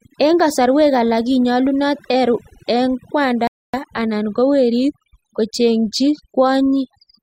Eng kasarwek alaak kinyalunot eng kwandaa anan ko werit kochengchii kwonyiik